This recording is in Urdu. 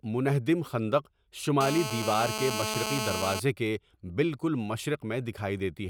منہدم خندق شمالی دیوار کے مشرقی دروازے کے بالکل مشرق میں دکھائی دیتی